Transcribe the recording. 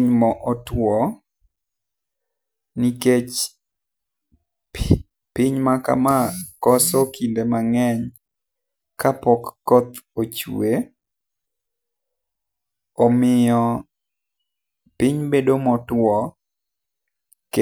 ma otwo nikech pi piny ma kama koso kinde mang'eny ka pok koth ochwe omiyo piny bedo ma otwo